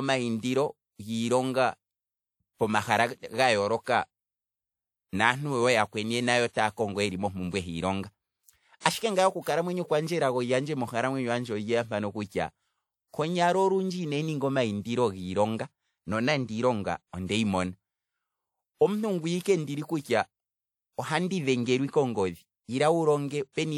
omayindilo giilonga pomashala ga yooloka, naantu wo oyaakweni otaya kongo yeli mo mpumbwe yiilonga, ashike ngaa oku kalamwenyo kwandje, elago monkalamwenyo yandje olyeya mpano kutya, konyala olundji inandi ninga omayindilo giilonga nonande iilonga ondeyi mona, omuntu ngwiya ike ndili kutya, ohandi dhengelwa ike ongodhi, ila wulonge, opena